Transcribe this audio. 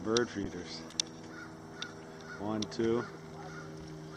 bird feeders. One, two.